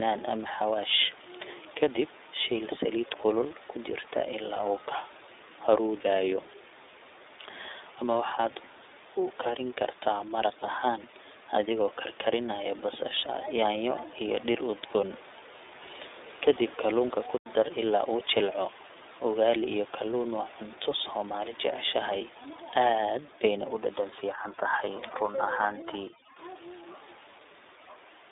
dhanaan ama xawaash, kadib shiil saliid kulul ku jirta ilaa uu ka huruudayo. Ama waxaad u karin kartaa maraq ahaan adigoo karkarinaya basasha, yaanyo iyo dhir udgoon, kadib kalluunka ku dar ilaa uu jilco. Ugali iyo kalluun waa cunto Soomaali jeceshahay, aad bayna u dhadhan fiican tahay run ahantii.